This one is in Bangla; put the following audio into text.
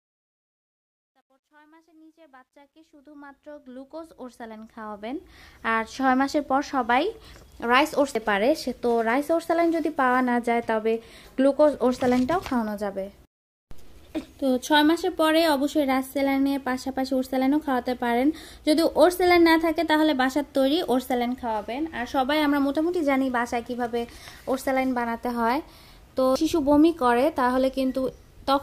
তারপর ছয় মাসের নিচের বাচ্চাকে শুধুমাত্র গ্লুকোজ ওরসালাইন খাওয়াবেন আর ছয় মাসের পর সবাই রাইস ওরসালাইন পারে সে তো রাইস ওরসালাইন যদি পাওয়া না যায় তবে গ্লুকোজ ওরসালাইনটাও খাওয়ানো যাবে তো ছয় মাসের পরে অবশ্যই রাস স্যালাইনের পাশাপাশি ওর স্যালাইনও খাওয়াতে পারেন যদি ওর স্যালাইন না থাকে তাহলে বাসার তৈরি ওর স্যালাইন খাওয়াবেন আর সবাই আমরা মোটামুটি জানি বাসায় কিভাবে ওর স্যালাইন বানাতে হয় তো শিশু বমি করে তাহলে কিন্তু